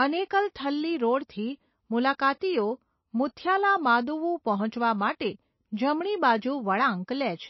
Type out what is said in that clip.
અનેકલ થલ્લી રોડથી, મુલાકાતીઓ મુથ્યાલામાદુવુ પહોંચવા માટે જમણી બાજુ વળાંક લે